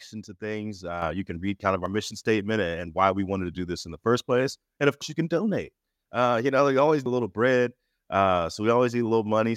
to things. Uh, you can read kind of our mission statement and, and, why we wanted to do this in the first place. And of course, you can donate. Uh, you know, we always a little bread. Uh, so we always need a little money